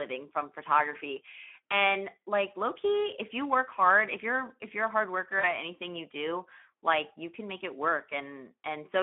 living from photography. And like low key, if you work hard, if you're if you're a hard worker at anything you do, like you can make it work. And and so